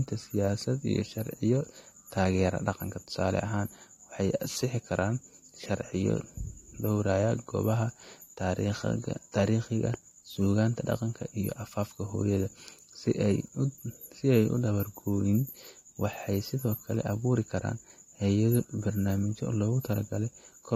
siyaasad iyo sharciyo taageeraya dhaqanka. Tusaale ahaan, waxay ansixin karaan sharciyo dhowraaya goobaha taariikhiga ah, suugaanta dhaqanka, iyo afafka hooyo, si aysan u dabar go’in. Waxay sidoo kale abuuri karaan hay’ado iyo barnaamijyo loogu talagalay kor